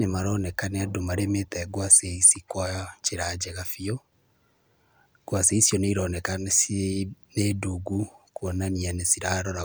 nĩ maroneka nĩ andũ marĩmĩte ngwacĩ ici kwa njĩra njega biũ, ngwacĩ icio nĩ ironeka nĩ cii indungu kwonania nĩ iraroragwo